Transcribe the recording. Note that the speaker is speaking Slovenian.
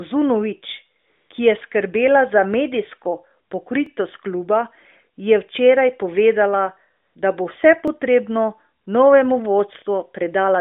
Uzunović, ki je skrbela za medijsko pokritost kluba, je včeraj povedala, da bo vse potrebno novemu vodstvu predala